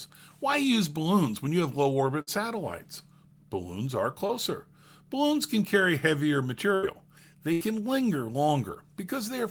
why use balloons when you have low orbit satellites? Balloons are closer. Balloons can carry heavier material. They can linger longer because they are